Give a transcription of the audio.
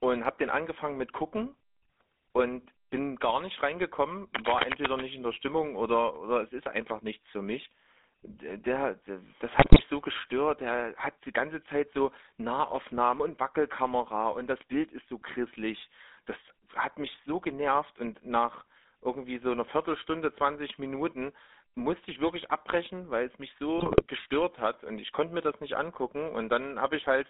und habe den angefangen mit gucken und bin gar nicht reingekommen, war entweder nicht in der Stimmung oder, oder es ist einfach nichts für mich der, der, das hat mich so gestört. Der hat die ganze Zeit so Nahaufnahmen und Wackelkamera und das Bild ist so grisselig. Das hat mich so genervt und nach irgendwie so einer Viertelstunde, 20 Minuten musste ich wirklich abbrechen, weil es mich so gestört hat und ich konnte mir das nicht angucken und dann habe ich halt